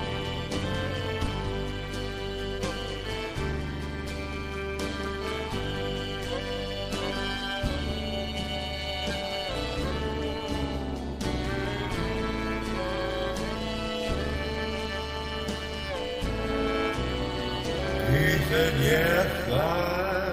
yes, that's